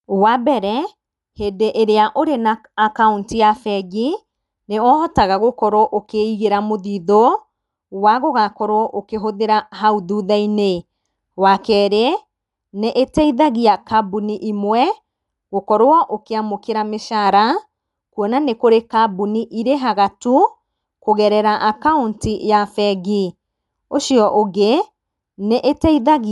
Wambere, hĩndĩ ĩrĩa ũrĩ na akaũnti ya bengi, niũhota gũkorwo ũkĩigĩra mũthithũ, wa gũgakorwo ũkĩhũthĩra hau thutha-inĩ. Wakerĩ, nĩ ĩteithagia kambuni imwe, gũkorwo ũkĩamũkĩra mĩcara, kwona nĩ kũrĩ kambuni irĩhaga tu, kũgerera akaũnti ya bengi. Ũcio ũngĩ, nĩ ĩteithagia,